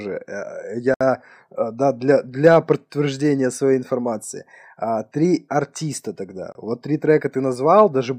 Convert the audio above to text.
же, э, я, э, да, для, для подтверждения своей информации, а, три артиста тогда, вот три трека ты назвал, даже